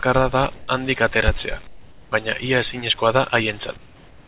bakarra da handik ateratzea, baina ia ezinezkoa da haientzat.